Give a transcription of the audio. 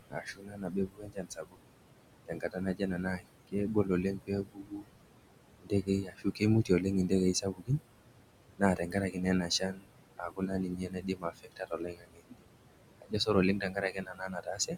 ashu naa tenepuku enchan sapuk tenkata najo ena kegol oleng peepuku indekei ashu keimutie oleng indekei sapuku aaku naa ninye naidim aaffecta toloing'ang'e teidie. Ajo sore oleng tenkarake ena nataase,